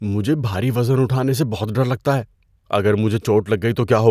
مجھے بھاری وزن اٹھانے سے بہت ڈر لگتا ہے۔ اگر مجھے چوٹ لگ گئی تو کیا